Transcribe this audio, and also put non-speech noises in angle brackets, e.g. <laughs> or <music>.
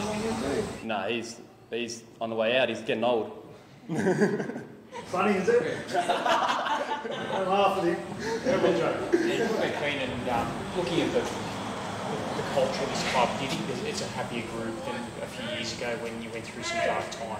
in the do. No, he's he's on the way out. He's getting old. <laughs> Funny, is it? <laughs> I laugh at and um, looking at the, the culture of this club, did it, it's a happier group than a few years ago when you went through some dark times?